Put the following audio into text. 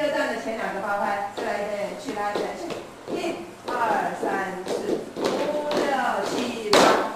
两个八拍，再来一遍，去拉腿去，一二三四五六七